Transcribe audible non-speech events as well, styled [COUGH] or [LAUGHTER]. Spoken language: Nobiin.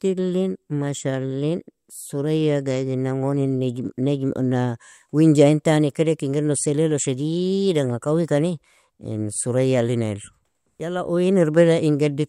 unatilin, mashalin, surayaga iginnangon [HESITATION] nijm wijnaintan kadek ingir noselalo shadidanga kawikani, suraya lina ilo, yala uoin irbirea in